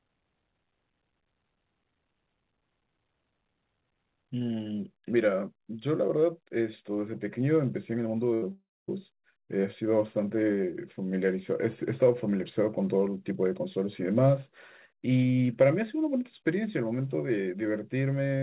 Mm, mira, yo la verdad, esto, desde pequeño empecé en el mundo de los videojuegos. He sido bastante familiarizado, he, he estado familiarizado con todo el tipo de consolas y demás. Y para mí ha sido una bonita experiencia el momento de divertirme